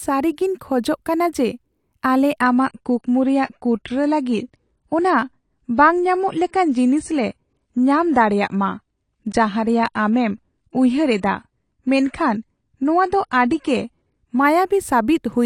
ᱥᱟᱹᱨᱤᱜᱮᱧ ᱠᱷᱳᱡᱚᱜ ᱠᱟᱱᱟ ᱡᱮ ᱟᱞᱮ ᱟᱢᱟᱜ ᱠᱩᱠᱢᱩ ᱨᱮᱭᱟᱜ ᱠᱩᱴᱨᱟᱹ ᱞᱟᱹᱜᱤᱫ ᱚᱱᱟ ᱵᱟᱝ ᱧᱟᱢᱚᱜ ᱞᱮᱠᱟᱱ ᱡᱤᱱᱤᱥ ᱞᱮ ᱧᱟᱢ ᱫᱟᱲᱮᱭᱟᱜ ᱢᱟ ᱡᱟᱦᱟᱸ ᱨᱮᱭᱟᱜ ᱟᱢᱮᱢ ᱩᱭᱦᱟᱹᱨ ᱮᱫᱟ ᱢᱮᱱᱠᱷᱟᱱ ᱱᱚᱣᱟ ᱫᱚ ᱟᱹᱰᱤᱜᱮ ᱢᱟᱭᱟᱵᱤ ᱥᱟᱹᱵᱤᱫ ᱦᱩᱭ